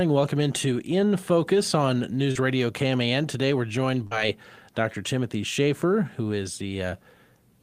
Welcome into In Focus on News Radio KMAN. Today we're joined by Dr. Timothy Shaffer, who is the uh,